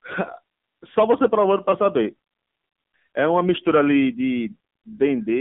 Só você provando pra saber. É uma mistura ali de dendê